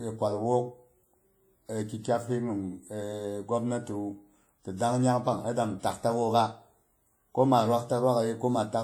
ye kwal wook ki kyamhi nung gwamnatiwu ti dang ni nyang pang e dang mi tak ta woogha, ko ma rwagta rwaghayi, koma